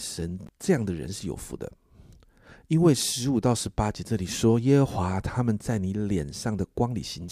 神这样的人是有福的，因为十五到十八节这里说耶和华他们在你脸上的光里行